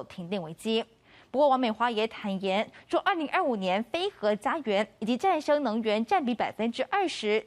停电危机。不过，王美花也坦言说，二零二五年非核家园以及再生能源占比百分之二十，